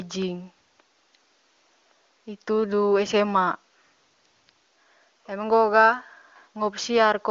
lejing hitu du esema eme ngoo ga ngo pesiar ko